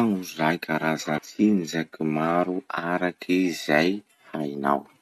zay karaza tsinjaky maro araky zay hainao.